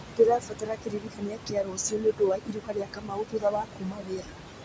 ndĩrabatara kĩririkania kĩa rũciũ nĩũndũ wa iruga rĩa kamau thutha wa kuma wĩra